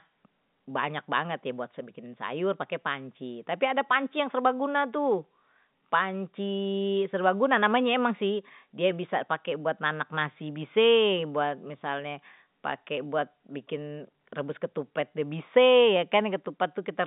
banyak banget ya buat saya bikinin sayur pakai panci tapi ada panci yang serbaguna tuh panci serbaguna namanye emang sih dia bisa pakai buat anak nasi bising buat misalnya pakai buat bikin rebus ketupat die bisa ya kan ketupat itu kita